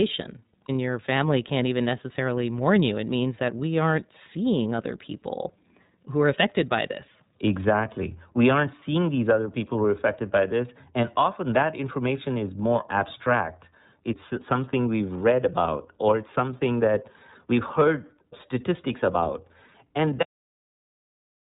isolation and your family can't even necessarily mourn you. It means that we aren't seeing other people who are affected by this. Exactly. We aren't seeing these other people who are affected by this. And often that information is more abstract. It's something we've read about, or it's something that we've heard statistics about. And representation